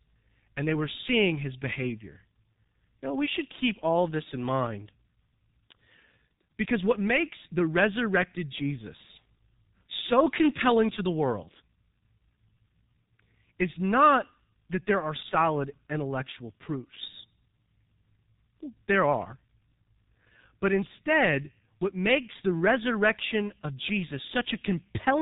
and they were seeing his behavior. You know, we should keep all this in mind because what makes the resurrected Jesus so compelling to the world is not that there are solid intellectual proofs. There are. But instead, what makes the resurrection of Jesus such a compelling